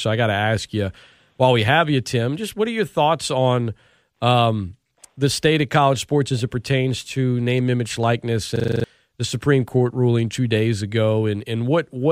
So I got to ask you, while we have you, Tim, just what are your thoughts on um, the state of college sports as it pertains to name, image, likeness, the Supreme Court ruling two days ago, and, and what, what